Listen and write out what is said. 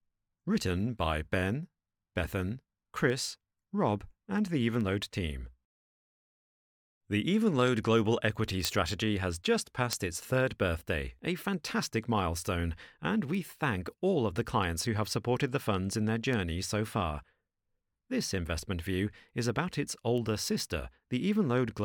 Written by Ben, Bethan, Chris, Rob, and the Evenlode team. The Evenlode Global Equity Strategy has just passed its third birthday, a fantastic milestone, and we thank all of the clients who have supported the funds in their journey so far. This investment view is about its older sister, the Evenlode